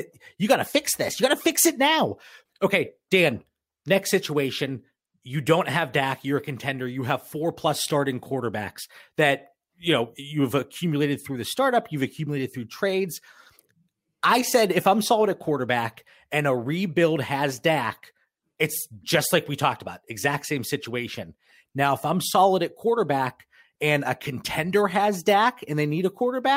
you got to fix this you got to fix it now okay dan next situation you don't have Dak, you're a contender. You have four plus starting quarterbacks that you know you've accumulated through the startup, you've accumulated through trades. I said if I'm solid at quarterback and a rebuild has Dak, it's just like we talked about, exact same situation. Now, if I'm solid at quarterback and a contender has Dak and they need a quarterback,